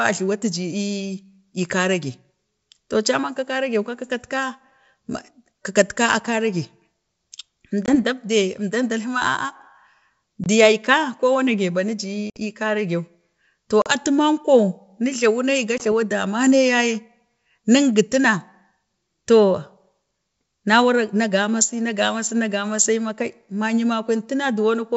a gluwi atu ji ii "karage, to caman, ka karajeu kəkutka, kəkatka ma a karaje, əmdan dabde, əmdam dalhi ma aa, di yayka ko wanage ba ni ji karagewu, to atu menko, ni jlawu, ni gajlawu dama yaye nungətuna to, na warak, na gamasi, na gamasi, na gamasi, ai ma kai mayimakwai tuna duma ko